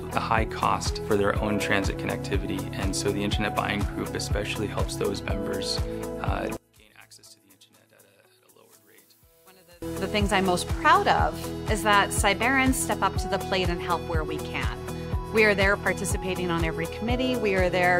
a high cost for their own transit connectivity, and so the Internet Buying Group especially helps those members uh, gain access to the internet at a, at a lowered rate. One of the, the things I'm most proud of is that Cyberans step up to the plate and help where we can. We are there participating on every committee. We are there